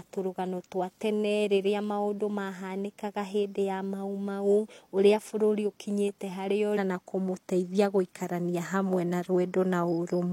tũrũgano twa tene rĩrĩa maũndũ mahanĩkaga hĩndĩ ya Maumau, ũrĩa bũrũri ũkinyĩte harĩa na kũmũteithia gũikarania hamwe na rwendo na ũrũmwe.